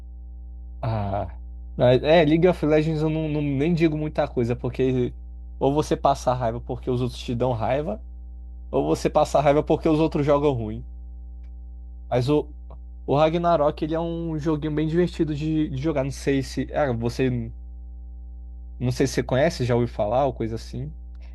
Ah. Mas, É, League of Legends eu não, não- nem digo muita coisa, porque ou você passa raiva porque os outros te dão raiva. Ou você passa raiva porque os outros jogam ruim. Mas o, o Ragnarok, ele é um joguinho bem divertido de, de jogar. Não sei se. Ah, você. Não sei se você conhece, já ouviu falar ou coisa assim.